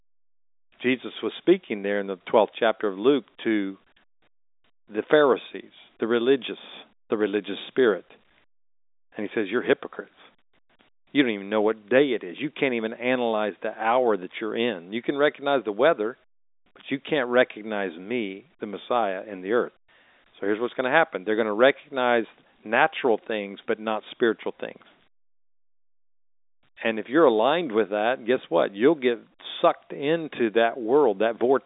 Jesus was speaking there in the 12th chapter of Luke to the Pharisees, the religious, the religious spirit. And he says, You're hypocrites. You don't even know what day it is. You can't even analyze the hour that you're in. You can recognize the weather, but you can't recognize me, the Messiah, in the earth. So here's what's going to happen they're going to recognize natural things, but not spiritual things. And if you're aligned with that, guess what? You'll get sucked into that world, that